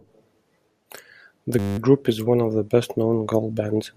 The group is one of the best known girl bands in